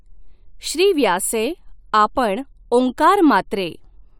श्रीव्यासें आपण ॐकारमात्रें।